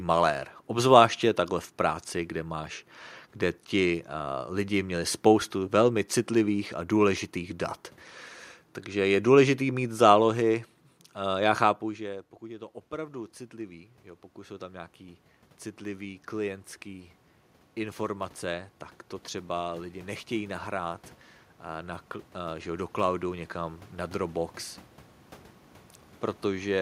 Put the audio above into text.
malér. Obzvláště takhle v práci, kde máš, kde ti eh, lidi měli spoustu velmi citlivých a důležitých dat. Takže je důležitý mít zálohy. Eh, já chápu, že pokud je to opravdu citlivý, jo, pokud jsou tam nějaký citlivý klientský informace, tak to třeba lidi nechtějí nahrát na, že do cloudu někam na Dropbox, protože